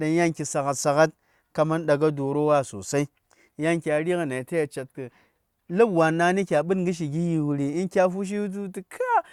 gi kaman ɗaga dorowa sosai, yan kya rin ta cet kə ləb wa:n kya ɓə:t ngərshi gin wuri? Kya fushi tə wul tu ka;